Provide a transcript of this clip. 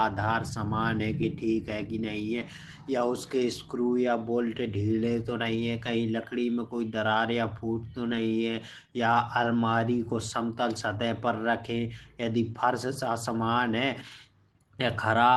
आधार समान है कि ठीक है। कि नहीं है या उसके स्क्रू या बोल्ट ढीले तो नहीं हैं। कहीं लकड़ी में कोई दरार या फूट तो नहीं है। या अलमारी को समतल सतह पर रखें यदि फर्श असमान है खराब